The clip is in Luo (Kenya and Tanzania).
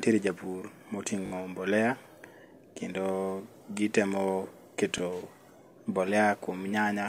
wantiere kapur motingo' mbolea kendo gitemo keto mbelea kuom nyanya